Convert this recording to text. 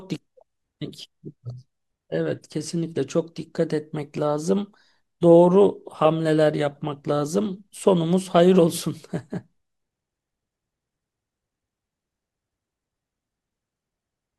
dikkat. Evet kesinlikle çok dikkat etmek lazım. Doğru hamleler yapmak lazım. Sonumuz hayır olsun.